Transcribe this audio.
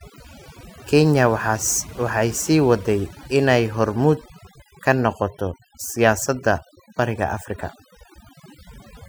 Kenya waxay sii waday inay hormuud ka noqoto siyaasadda Bariga Afrika.